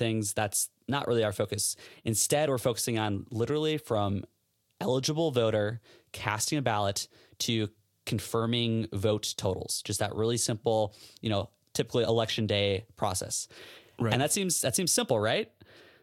things. That's not really our focus. Instead, we're focusing on literally from eligible voter casting a ballot to confirming vote totals. Just that really simple, you know, typically election day process. Right. And that seems that seems simple, right?